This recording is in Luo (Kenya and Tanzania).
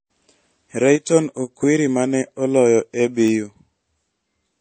Rayton Okwiri ma ne oloyo ABU.